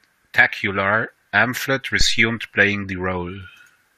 spectacular, Amphlett resumed playing the role.